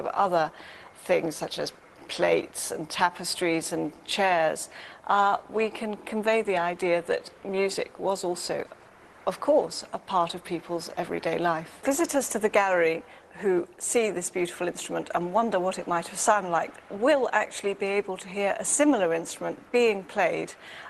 of other things such as plates and tapestries and chairs, uh, we can convey the idea that music was also of course, a part of people's everyday life. Visitors to the gallery who see this beautiful instrument and wonder what it might have sounded like will actually be able to hear a similar instrument being played